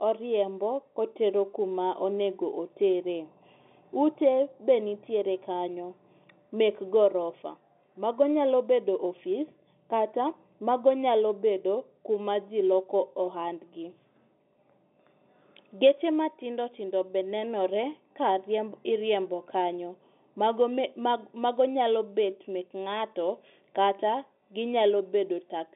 oriembo otero kuma onego otere. Ute be nitiere kanyo mek gorofa, mago nyalo bedo ofis kata mago nyalo bedo kuma jii loko ohandgi. Geche matindo tindo be nenore ka riemb iriembo kanyo. Mago nyalo bet mek ng'ato kata ginyalo bet taxi